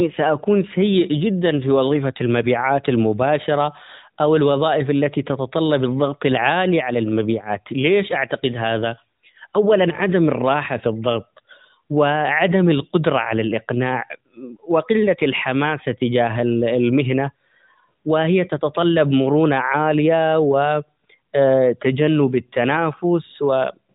سأكون سيء جدا في وظيفة المبيعات المباشرة ،أو الوظائف التي تتطلب الظغط العالي على المبيعات، ليش أعتقد هذا؟ أولًا عدم الراحة في الضغط وعدم القدرة على الإقناع وقلة الحماسة تجاه -ال- المهنة ،وهي تتطلب مرونة عالية و تجنب التنافس